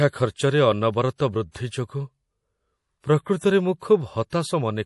ଖର୍ଚ୍ଚରେ ଅନବରତ ବୃଦ୍ଧି ଯୋଗୁଁ ପ୍ରକୃତରେ ମୁଁ ଖୁବ୍ ହତାଶ